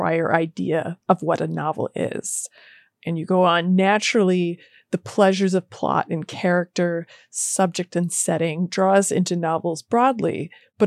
prior idea of what a novel is. And you go on naturally, the pleasures of plot and character, subject and setting draws into novels broadly, but